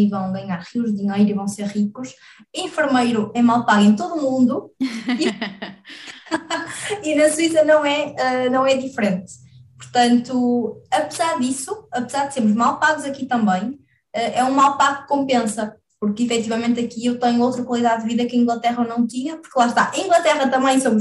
vão ganhar rios de dinheiro e vão ser ricos. Enfermeiro é mal pago em todo o mundo e, e na Suíça não é, uh, não é diferente. Portanto, apesar disso, apesar de sermos mal pagos aqui também, eh, é um mal pago que compensa, porque efetivamente aqui eu tenho outra qualidade de vida que a Inglaterra não tinha, porque lá está, em Inglaterra também somos